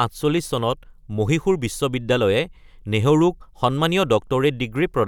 চনত মহীশূৰ বিশ্ববিদ্যালয়ে নেহৰুক সন্মানীয় ডক্টৰেট ডিগ্ৰী